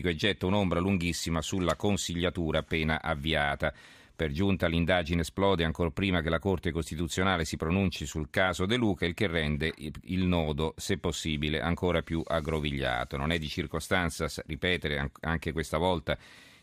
e getta un'ombra lunghissima sulla consigliatura appena avviata. Per giunta l'indagine esplode ancora prima che la Corte Costituzionale si pronunci sul caso De Luca, il che rende il nodo, se possibile, ancora più aggrovigliato. Non è di circostanza ripetere anche questa volta